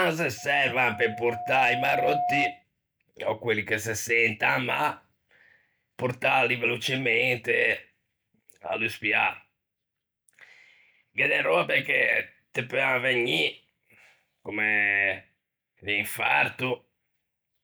servan pe portâ i maròtti, ò quelli che se sentan mâ, portâli velocemente à l'uspiâ. Gh'é de röbe che te peuan vegnî, comme un infarto,